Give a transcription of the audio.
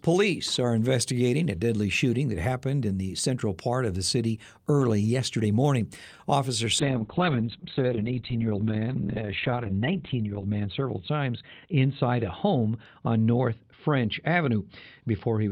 police are investigating a deadly shooting that happened in the central part of the city early yesterday morning. Officer Sam Clemens said an 18 year old man uh, shot a 19 year old man several times inside a home on North French Avenue before he